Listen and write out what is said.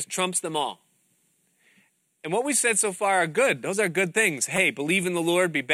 trumps them all. And what we said so far are good. Those are good things. Hey, believe in the Lord, be